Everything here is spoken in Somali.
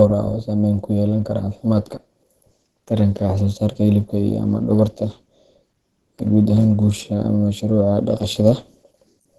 dhowr ah oo saamayn ku yeelan kara caafimaadka, taranka, wax-soo-saarka hilibka ama dhogorta, iyo guud ahaan guusha mashruuca dhaqashada.